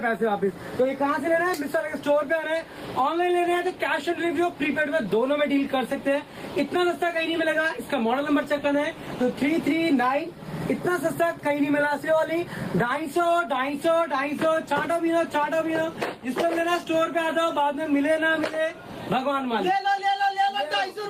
पैसे वापस तो ये कहाँ से लेना है मिस्टर स्टोर पे रहे हैं ऑनलाइन ले रहे हैं तो कैश ऑन डिलीवरी और प्रीपेड में दोनों में डील कर सकते हैं इतना सस्ता कहीं नहीं मिलेगा इसका मॉडल नंबर चेक करना है तो थ्री थ्री नाइन इतना सस्ता कहीं नहीं मिला असली वाली ढाई सौ ढाई सौ ढाई सौ चाटो भी हो चाटो भी हो जिसको लेना स्टोर पे आ जाओ बाद में मिले ना मिले भगवान मान ले लो ले लो ले लो ढाई सौ